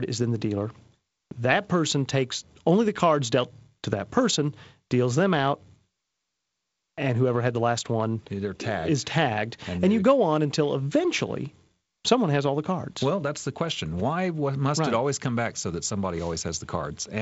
is then the dealer. That person takes only the cards dealt to that person, deals them out, and whoever had the last one they're tagged. is tagged. And, and you go on until eventually someone has all the cards. Well, that's the question. Why must right. it always come back so that somebody always has the cards? And